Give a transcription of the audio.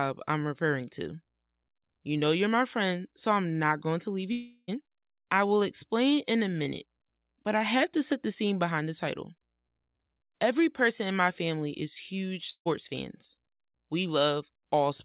I'm referring to. You know you're my friend, so I'm not going to leave I will explain in a minute, but I have to set the scene behind the title. Every person in my family is huge sports fans. We love all